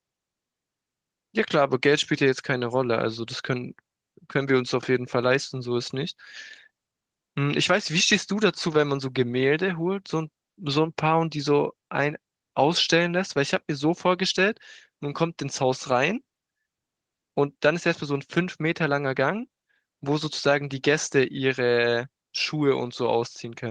Ja klar, aber Geld spielt ja jetzt keine Rolle. Also das können, können wir uns auf jeden Fall leisten, so ist nicht. Hm, Ich weiß, wie stehst du dazu, wenn man so Gemälde holt, so ein, so ein paar und die so ein ausstellen lässt? Weil ich habe mir so vorgestellt, man kommt ins Haus rein und dann ist erstmal so ein fünf Meter langer Gang, wo sozusagen die Gäste ihre Schuhe und so ausziehen können.